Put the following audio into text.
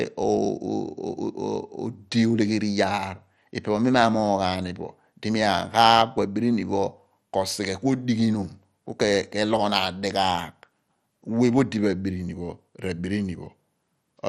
oolegheri ilo ipe mi ma moigh ani bo di mi aaghaaph ku abirini pho ko sighe ku odighinom ku ke lughonaan dighaagh we pho odi bo abirini r'abirini pho